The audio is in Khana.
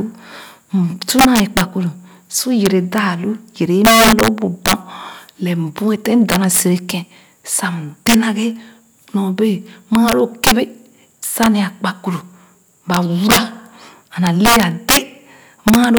m su na i akpakpuru se ghe yere daa loo yere i mia loo bu banh lɛɛ m bueten dorna serekèn sa m dɛɛ naghe nɔɔne bee maa loo kɛbɛɛ ne a kpakpuru mura and alɛɛ a dɛɛ maa loo